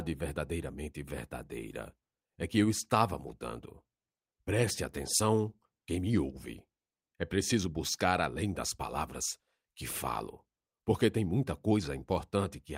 verdadeiramente verdadeira é que eu estava mudando. Preste atenção, quem me ouve. É preciso buscar além das palavras que falo, porque tem muita coisa importante que